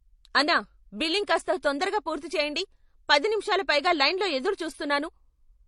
అన్నా, బిల్లింగ్ కాస్త తొందరగా పూర్తి చేయండి! పది నిమిషాల పైగా లైన్లో ఎదురుచూస్తున్నాను.